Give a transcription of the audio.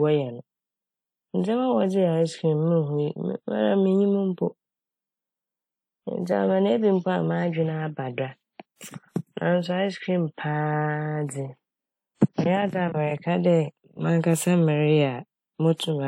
wɔyɛ no. Ndzɛma a wɔdze yɛ "ice cream" munnhu, mara minnyim mpo. Ntsi amaa na ebi a m'adwen aba do a naaso "ice cream " paa dze ɔnnyɛ adze a mereka a ,dɛ mankasa mereyɛ a motum